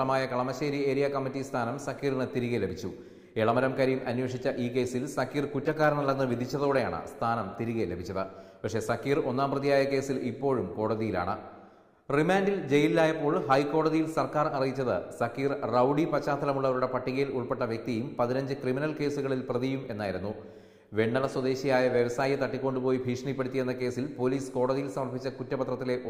നഷ്ടമായ Kalamassery area committee സ്ഥാനം സക്കീറിന് തിരികെ ലഭിച്ചു ഇളമരം കരീം അന്വേഷിച്ച ഈ കേസിൽ സക്കീർ കുറ്റക്കാരനല്ലെന്ന് വിധിച്ചതോടെയാണ് സ്ഥാനം തിരികെ ലഭിച്ചത് പക്ഷേ സക്കീർ ഒന്നാം പ്രതിയായ കേസിൽ ഇപ്പോഴും കോടതിയിലാണ് റിമാൻഡിൽ ജയിലിലായപ്പോൾ ഹൈക്കോടതിയിൽ സർക്കാർ അറിയിച്ചത് സക്കീർ റൌഡി പശ്ചാത്തലമുള്ളവരുടെ പട്ടികയിൽ ഉൾപ്പെട്ട വ്യക്തിയും പതിനഞ്ച് ക്രിമിനൽ കേസുകളിൽ പ്രതിയും എന്നായിരുന്നു വെണ്ണള സ്വദേശിയായ വ്യവസായിയെ തട്ടിക്കൊണ്ടുപോയി ഭീഷണിപ്പെടുത്തിയെന്ന കേസിൽ പോലീസ് കോടതിയിൽ സമർപ്പിച്ച കുറ്റപത്രത്തിലെ